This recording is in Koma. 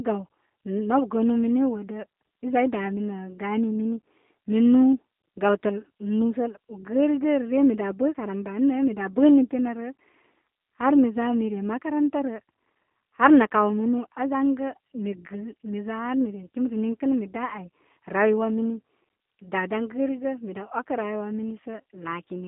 gaw, mabu gəə nu'u' minu i woodə i za i da mi ə gani mini. Mi nuu gawdəl nuusəl gərigə rə ryə. Mi daa bə karambani rə mi daa bə ni piya rāā, har mi za mi re makarantə rə har nā kaw minu aa zangə mi gɨɨ mi za har mi re kimrə. Niŋkə' nə' mi də ai. Rayuwa mini, dā dan gārigə. Mi daa wakə rayu wa mini sə laakini